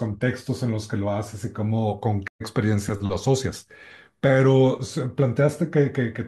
contextos en los que lo haces y cómo, con qué experiencias lo asocias. Pero se- planteaste que, que- que